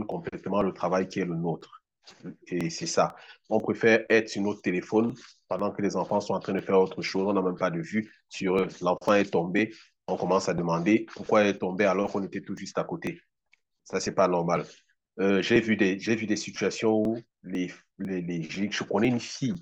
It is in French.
complètement le travail qui est le nôtre. Et c'est ça. On préfère être sur notre téléphone pendant que les enfants sont en train de faire autre chose. On n'a même pas de vue sur eux. L'enfant est tombé. On commence à demander pourquoi il est tombé alors qu'on était tout juste à côté. Ça, c'est pas normal. Euh, j'ai vu des, j'ai vu des situations où les, les, les, je connais une fille